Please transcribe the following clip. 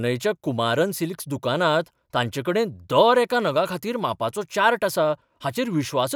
चेन्नईच्या Kumaran silks दुकानांत तांचेकडेन दर एका नगाखातीर मापाचो चार्ट आसा हाचेर विश्वासच